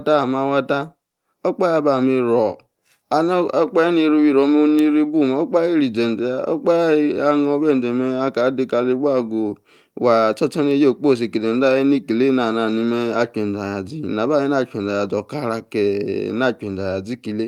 amah, awata okpahe aba, mem iru, aha, nor okpahe ni kuu, ono ni-ri, bu okpahe, iri se-se yaa, okpahe yaa, okpahe, ala, nor be-ze mem aka dekali ibuo agu wa ator, ostornejie okosi, aki se-ze, ahani, niki-bey na-ani ache-ze, aya-ze, nuba, hani-na che-eze, aya-zor-okosa, kie, na, che-eze, aya-zikiley,